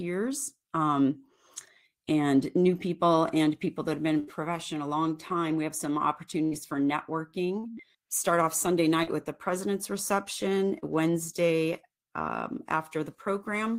peers um, and new people and people that have been in profession a long time. We have some opportunities for networking. Start off Sunday night with the president's reception. Wednesday um, after the program,